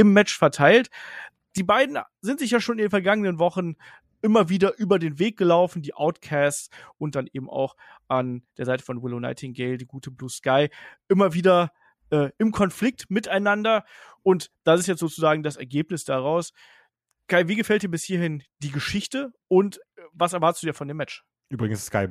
im Match verteilt die beiden sind sich ja schon in den vergangenen Wochen immer wieder über den Weg gelaufen, die Outcasts und dann eben auch an der Seite von Willow Nightingale, die gute Blue Sky, immer wieder äh, im Konflikt miteinander. Und das ist jetzt sozusagen das Ergebnis daraus. Kai, wie gefällt dir bis hierhin die Geschichte und äh, was erwartest du dir von dem Match? Übrigens Sky